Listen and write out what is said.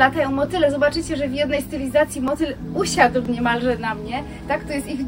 latają motyle. Zobaczycie, że w jednej stylizacji motyl usiadł niemalże na mnie. Tak, tu jest ich